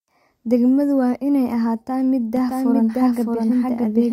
Degmadu waa inay ahaataa mid daah-furan xagga bixinta adeegga.